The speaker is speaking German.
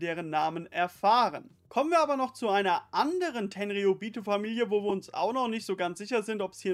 deren Namen erfahren. Kommen wir aber noch zu einer anderen Tenryubitu-Familie, wo wir uns auch noch nicht so ganz sicher sind, ob es hier